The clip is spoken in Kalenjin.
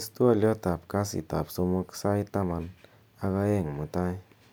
twolyot ab kasit ab somok sait taman ak oeng' mutai